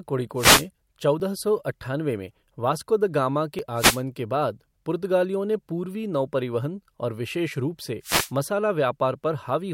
कोड़िकोड में चौदह सौ अट्ठानवे में वास्को द गामा के आगमन के बाद पुर्तगालियों ने पूर्वी नौपरिवहन और विशेष रूप से मसाला व्यापार पर हावी